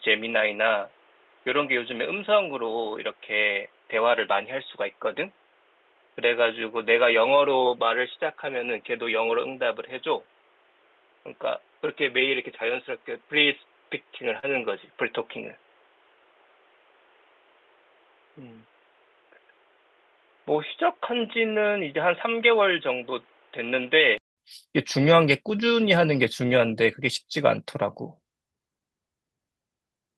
제미나이나 이런 게 요즘에 음성으로 이렇게 대화를 많이 할 수가 있거든. 그래가지고 내가 영어로 말을 시작하면은 걔도 영어로 응답을 해줘. 그러니까 그렇게 매일 이렇게 자연스럽게 프리스피킹을 하는 거지. 프리토킹을. 음. 뭐 시작한 지는 이제 한 3개월 정도 됐는데 이게 중요한 게 꾸준히 하는 게 중요한데 그게 쉽지가 않더라고.